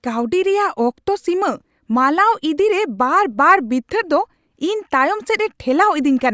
ᱠᱟᱹᱶᱰᱤ ᱨᱮᱭᱟᱜ ᱚᱠᱛᱚ ᱥᱤᱢᱟᱹ ᱢᱟᱞᱟᱣ ᱤᱫᱤᱨᱮ ᱵᱟᱨ ᱵᱟᱨ ᱵᱤᱨᱛᱷᱟᱹᱜ ᱫᱚ ᱤᱧ ᱛᱟᱭᱚᱢ ᱥᱮᱫ ᱮ ᱴᱷᱮᱞᱟᱣ ᱤᱫᱤᱧ ᱠᱟᱱᱟ